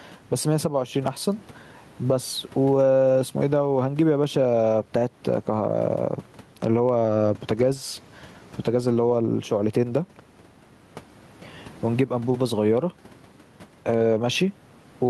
بس 127 احسن بس واسمه ايه ده وهنجيب يا باشا بتاعت كه- اللي هو بوتاجاز بوتاجاز اللي هو الشعلتين ده ونجيب انبوبة صغيرة اه ماشي